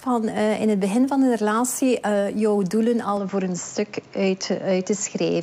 van eh, in het begin van een relatie eh, jouw doelen al voor een stuk uit, uit te schrijven